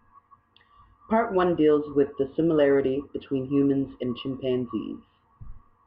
Part one deals with the similarity between humans and chimpanzees.